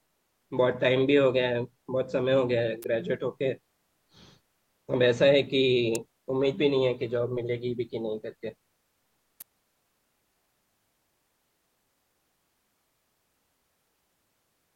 बहुत टाइम भी हो गया है बहुत समय हो गया है ग्रेजुएट होके अब ऐसा है कि उम्मीद भी नहीं है कि जॉब मिलेगी भी कि नहीं करके